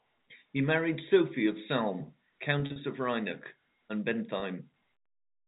He married Sofie of Salm, Countess of Rheineck and Bentheim.